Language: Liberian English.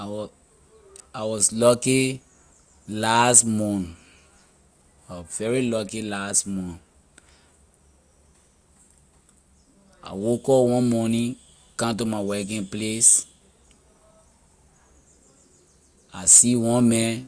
was I was lucky last month I was very lucky last month I woke up one morning come to my working place I see one man